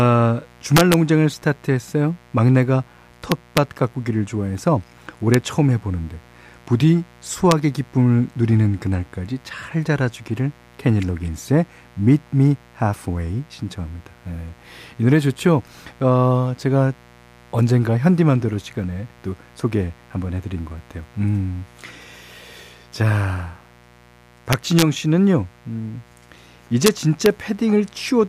어, 주말 농장을 스타트했어요. 막내가 텃밭 가꾸기를 좋아해서 올해 처음 해보는데 부디 수확의 기쁨을 누리는 그날까지 잘 자라주기를 케니 로긴스의 Meet Me Halfway 신청합니다. 예. 이 노래 좋죠? 어, 제가 언젠가 현디만들어 시간에 또 소개 한번 해드린 것 같아요. 음. 자, 박진영 씨는요, 음, 이제 진짜 패딩을 치워도